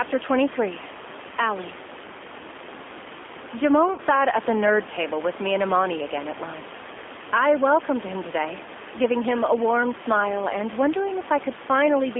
Chapter 23 Allie. Jamal sat at the nerd table with me and Amani again at lunch. I welcomed him today giving him a warm smile and wondering if I could finally be